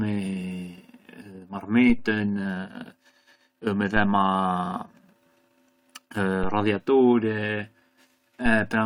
marmittën ë midhema radhiaturi e